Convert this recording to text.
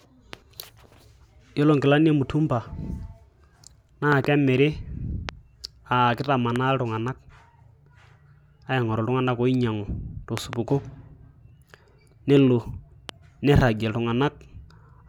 Yiolo inkilani emutumba naa kemiri aaa kitamanaa iltung'anak aing'oru iltung'anak oinyiang'u tosupuko nelo neiragie iltung'anak